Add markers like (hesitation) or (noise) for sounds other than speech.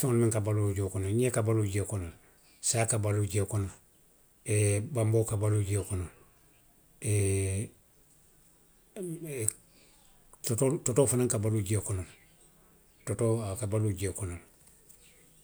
Daafeŋolu minnu ka baluu jio ,ňee ka baluu jio kono le, saa ka baluu jio kono le, banboo ka baluu jio kono le, (hesitation) totoolu. totoo fanaŋ ka baluu jio kono le, totoo a ka baluu jio kono le.